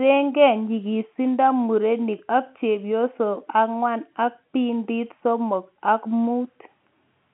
sirengee nyigisondo murenig ak cheepyoseet angwan ak pindit somok akt mut